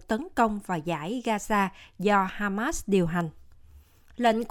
tấn công vào giải Gaza do Hamas điều hành. Lệnh